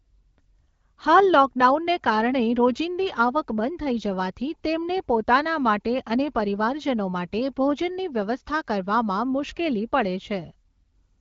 હાલ લોકડાઉનને કારણે રોજિંદી આવક બંધ થઈ જવાથી તેમને પોતાના માટે અને પરિવારજનો માટે ભોજનની વ્યવસ્થા કરવામાં મુશ્કેલી પડે છે.